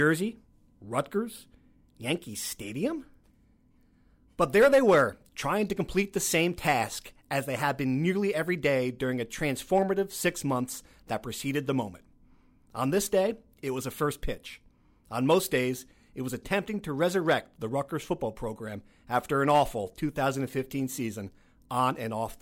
Jersey, Rutgers, Yankee Stadium? But there they were, trying to complete the same task as they had been nearly every day during a transformative six months that preceded the moment. On this day, it was a first pitch. On most days, it was attempting to resurrect the Rutgers football program after an awful 2015 season on and off